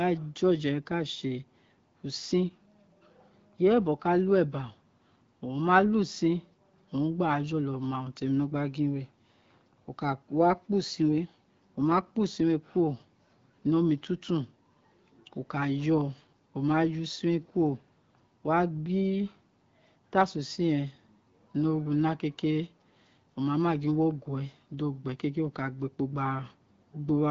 je oje we ka se usin ireye bobo ka lo ẹba wo malo usin, o wun wo gba jolo ma urun te mino gba gin we wo makpo usin we mo̱ ma kpo usin we ̄ kuro ni omi tuntun wo ka yō ō wo ma yōō usin wé kuro wa gbe utasen usin re ni origho una kekere, di uso gba ekpo gba gbo ro